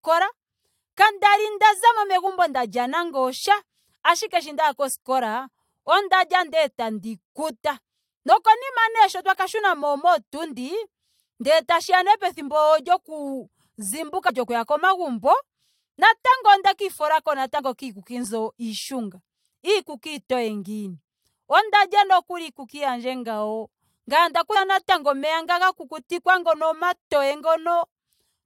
kandali nda zamo megumbo nda lya nando oosha. ashike sho ndaya koskola onda lya ndee tandi kuta. Nokonima nee sho twaka shuna mo mootundi ndele tashiya pethimbo lyoku zimbuka lyokuya komagumbo natango ondka ifolako natango kiikuki mbyo iishunga. Iikuki iitoye ngiini. Onda lya nokuli iikuki yandje ngawo. ngame onda kutha natango omeya nga ga kukutikwa ngono omatoye ngono.